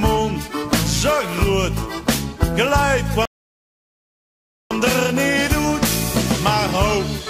mond zo groot geluid kwam er niet uit. Maar hoop,